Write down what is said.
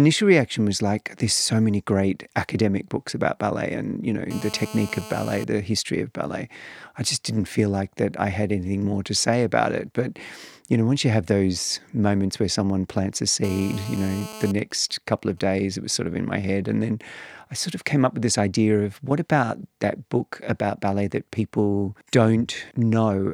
initial reaction was like, there's so many great academic books about ballet and, you know, the technique of ballet, the history of ballet. I just didn't feel like that I had anything more to say about it. But, you know, once you have those moments where someone plants a seed, you know, the next couple of days it was sort of in my head. And then I sort of came up with this idea of what about that book about ballet that people don't know